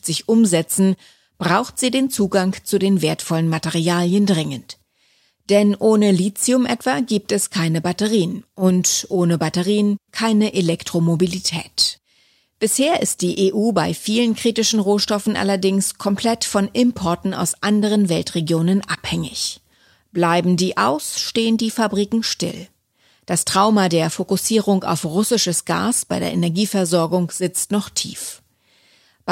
umsetzen, braucht sie den Zugang zu den wertvollen Materialien dringend. Denn ohne Lithium etwa gibt es keine Batterien und ohne Batterien keine Elektromobilität. Bisher ist die EU bei vielen kritischen Rohstoffen allerdings komplett von Importen aus anderen Weltregionen abhängig. Bleiben die aus, stehen die Fabriken still. Das Trauma der Fokussierung auf russisches Gas bei der Energieversorgung sitzt noch tief.